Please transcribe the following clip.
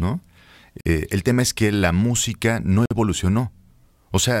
¿no? Eh, el tema es que la música no evolucionó. O sea,